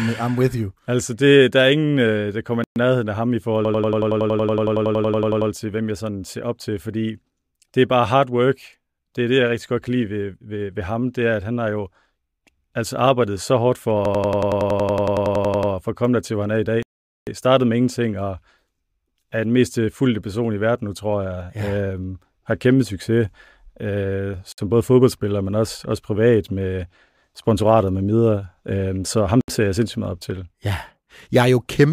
I'm, I'm with you. Altså, det, der er ingen, øh, der kommer i nærheden af ham i forhold til, hvem jeg sådan ser op til, fordi det er bare hard work. Det er det, jeg rigtig godt kan lide ved, ved, ved ham, det er, at han har jo altså arbejdet så hårdt for, for at komme der til, hvor han er i dag. Startet med ingenting og er den mest øh, fulde person i verden nu, tror jeg. Yeah. Øhm, har kæmpe succes, øh, som både fodboldspiller, men også, også privat med sponsorater med midler. Øhm, så ham ser jeg sindssygt meget op til. Ja. Yeah. Jeg er jo kæmpe,